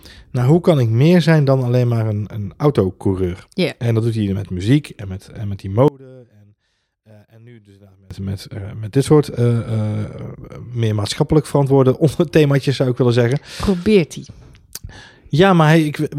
Nou, hoe kan ik meer zijn dan alleen maar een, een autocoureur? Ja. En dat doet hij met muziek en met, en met die mode. En, eh, en nu dus inderdaad met, met, eh, met dit soort eh, meer maatschappelijk verantwoorde onderthemaatjes zou ik willen zeggen. Probeert hij. Ja, maar ik,